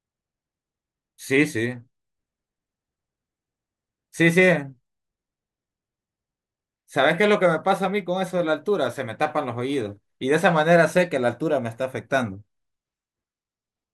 Sí, sí, sí, sí. ¿Sabes qué es lo que me pasa a mí con eso de la altura? Se me tapan los oídos. Y de esa manera sé que la altura me está afectando.